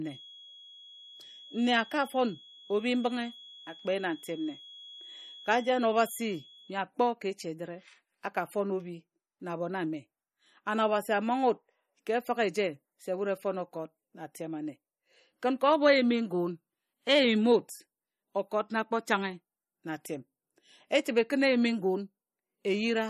nne. Nne a ka fon obhi mbǝnghe a kpe nna ntem nne. Ka jen Obhasi nyo a kpoe ka echi ejǝre a ka fon obhi na abhon ame. an Obhasi a monghe wut ka efonghe eje se wut e fon okot na atem ena-kǝn ka obho eyim ngun e yim wut okot na kpo changhe na atem. E chǝbhe e kǝna eyim i ngun e yira